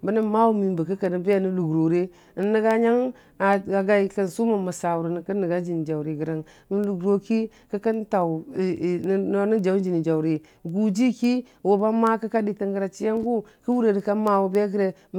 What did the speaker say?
bə nən mawʊ miyəm bə ki kənən be nən lʊgʊrore, nən nənga nyangən a gai kən sʊmaən məsawure nyənkən nənga jiniwuri rəgən, n lʊgʊroki kən taʊ ndo nən jaʊ jini jaʊri, gʊ jʊi ki gʊ ba ma kə ka ditənrəga chiyangʊ kə wʊrere ka ma wa be rəge,